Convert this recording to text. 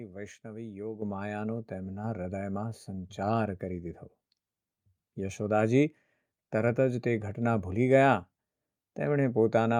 વૈષ્ણવી યોગ માયાનો તેમના હૃદયમાં સંચાર કરી દીધો યશોદાજી તરત જ તે ઘટના ભૂલી ગયા તેમણે પોતાના